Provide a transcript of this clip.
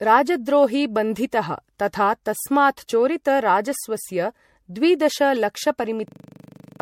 राजद्रोही बन्धितः तथा तस्मात् चोरितराजस्वस्य द्वि दशलक्षपरिमितं पुनःप्राप्तम्।